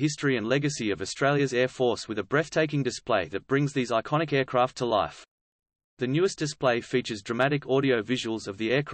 history and legacy of Australia's Air Force with a breathtaking display that brings these iconic aircraft to life. The newest display features dramatic audio visuals of the